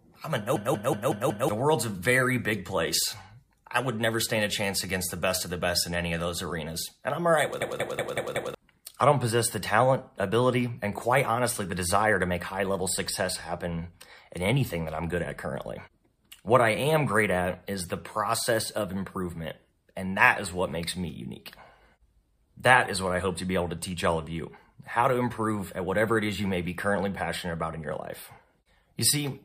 I'm a nobody. The world's a very big place. I would never stand a chance against the best of the best in any of those arenas, and I'm all right with I don't possess the talent, ability, and quite honestly, the desire to make high level success happen in anything that I'm good at currently. What I am great at is the process of improvement, and that is what makes me unique. That is what I hope to be able to teach all of you how to improve at whatever it is you may be currently passionate about in your life. You see,